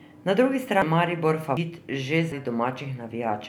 Na drugi strani Maribor favorit že zaradi domačih navijačev.